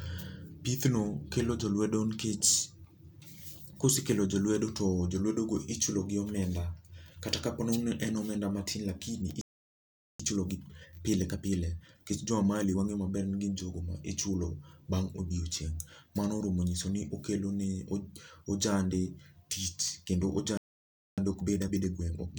Pith no kelo jolwedo. Kosekelo jolwedo to jolwedo go ichulogi omenda. Kata ka po ni en omenda matin lakini ichulogi pile ka pile. Nikech jo amali wang'eyo maber ni gin jogo michulo bang' odiochieng'. Mano oromo nyiso ni okeloni ojande tich kendo ojande ok bed abeda egweng'. Ok